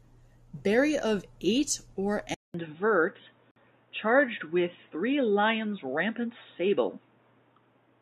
Barry of eight or and vert, charged with three lions rampant sable.